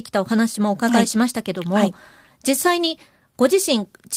きたお話もお伺いしましたけども、はいはい、実際にご自身自